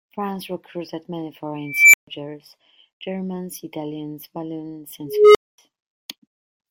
France recruited many foreign soldiers; Germans, Italians, Walloons and